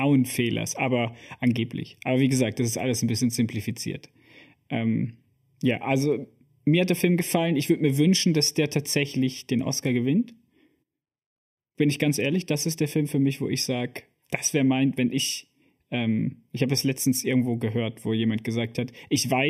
Pronaunfehlers, aber angeblich. Aber wie gesagt, das ist alles ein bisschen simplifiziert. Ähm, ja, also mir hat der Film gefallen. Ich würde mir wünschen, dass der tatsächlich den Oscar gewinnt. Bin ich ganz ehrlich, das ist der Film für mich, wo ich sage, das wäre mein, wenn ich, ähm, ich habe es letztens irgendwo gehört, wo jemand gesagt hat, ich